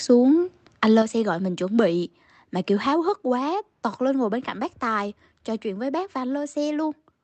xuống, anh lơ xe gọi mình chuẩn bị, mà kiểu háo hức quá, tọt lên ngồi bên cạnh bác Tài, trò chuyện với bác và anh lơ xe luôn.